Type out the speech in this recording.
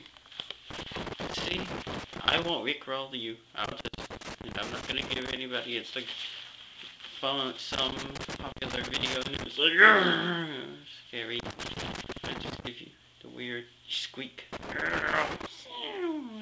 But see, I won't rickroll you. I'll just, and I'm not gonna give anybody. It's like followed some popular video and it was like scary. I just give you the weird squeak. I